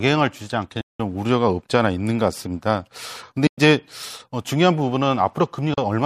악영향을 주지 않겠는 이런 우려가 없지 않아 있는 것 같습니다. 근데 이제 어, 중요한 부분은 앞으로 금리가 얼마나